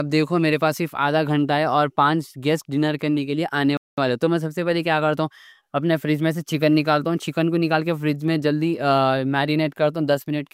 اب دیکھو میرے پاس صرف آدھا گھنٹا ہے اور پانچ گیسٹ ڈنر کے لیے آنے والے ہیں تو میں سب سے پہلے اپنے فریج میں سے چکن نکالتا ہوں، چکن کو نکال کے فریج میں جلدی مارینیٹ کرتا ہوں، دس منٹ